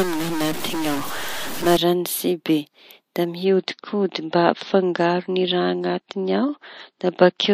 ny añatiny ao marañitsy be da mihodikodina mba ampifangaro ny raha añatiny ao. Da bakeo